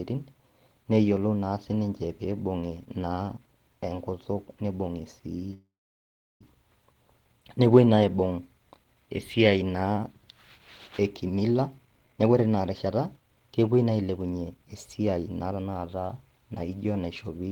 neyiolou naa sininche peibung'i naa enkutuk neibung'i sii, nepuoi naa aibung'i esiai naa ekimila, neaku ore tinarishata kepuoi naa ailepunye esiai naa tenakata naijo naishopi